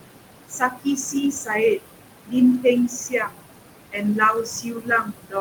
Sarkasi Said Lim Peng Siang and Lau Siew Lang Doris